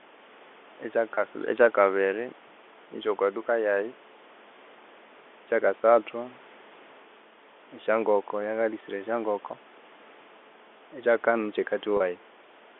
ekyaka ekyakabiri nikyokwaduka yayi, ekyakasathu esyangoko eyangalisiraya esyangoko, ekyakani nikyekathi wayi